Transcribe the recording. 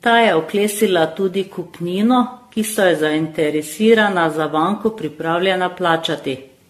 Ta je oklestila tudi kupnino, ki sta jo zainteresirana za banko pripravljena plačati.